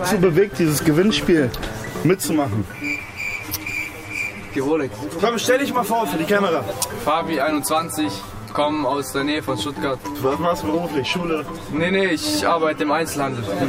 dazu bewegt, dieses Gewinnspiel mitzumachen? Die Rolex. Komm, stell dich mal vor für die Kamera. Fabi, 21, komme aus der Nähe von Stuttgart. Was machst du beruflich? Schule? Nee, nee, ich arbeite im Einzelhandel. Mit